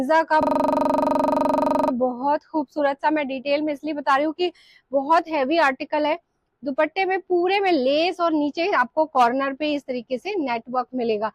का बहुत खूबसूरत सा मैं डिटेल में इसलिए बता रही हूँ कि बहुत हैवी आर्टिकल है दुपट्टे में पूरे में लेस और नीचे आपको कॉर्नर पे इस तरीके से नेटवर्क मिलेगा